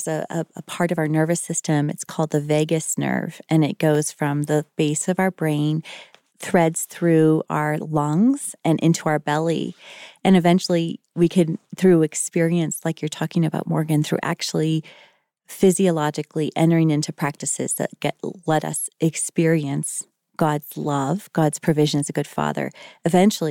a, a, a, part of our nervous system, it's called the vagus nerve, and it goes from the base of our brain, threads through our lungs and into our belly. And eventually, we can through experience, like you're talking about, Morgan, through actually physiologically entering into practices that get let us experience God's love, God's provision as a good father, eventually